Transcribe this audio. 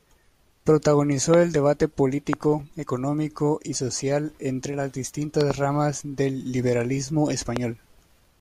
Protagonizó el debate político, económico y social entre las distintas ramas del liberalismo español.